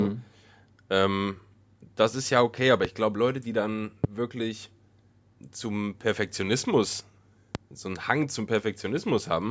Mhm. Ähm, das ist ja okay, aber ich glaube, Leute, die dann wirklich zum Perfektionismus, so einen Hang zum Perfektionismus haben,